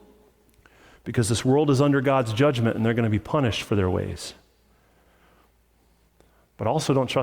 Because this world is under God's judgment and they're going to be punished for their ways. But also don't trust